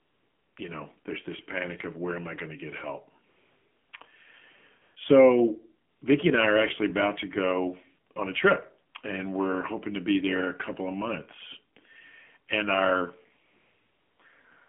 you know there's this panic of where am i going to get help so vicki and i are actually about to go on a trip and we're hoping to be there a couple of months and our